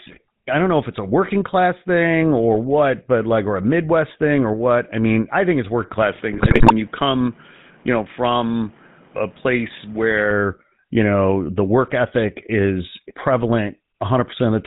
I don't know if it's a working class thing or what, but like, or a Midwest thing or what. I mean, I think it's work class things. I think when you come, you know, from a place where, you know, the work ethic is prevalent 100% of the